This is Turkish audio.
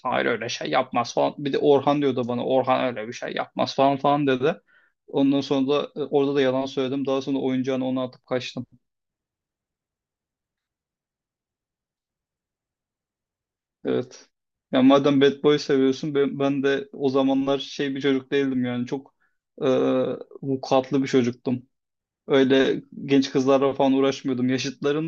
İsmail öyle şey yapmaz falan. Bir de Orhan diyordu bana Orhan öyle bir şey yapmaz falan falan dedi. Ondan sonra da e, orada da yalan söyledim. Daha sonra oyuncağını ona atıp kaçtım. Evet. Ya madem Bad Boy seviyorsun ben, ben de o zamanlar şey bir çocuk değildim yani çok e, vukuatlı bir çocuktum. Öyle genç kızlarla falan uğraşmıyordum. Yaşıtlarımla,